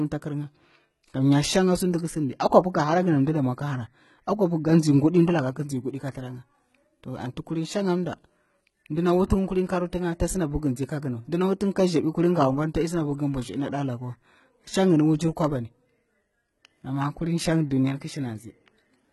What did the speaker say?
kirnga, kamnya shanga shi dik sidi a kwabi ga hara mdi damwa ki hora, a kwabi nga nzi guɗi, mdilaka ki nzi guɗi ka tira nga, anti kulin mdina wut nga ka ruti nga, tsaɗi sidi abir gir tsi ka ginawa, mdina wutin ka nzabi, tsadi sidi abir gir bwa na nadkilakawa, shang wujiri kwaban amma duniya ki shi tsi.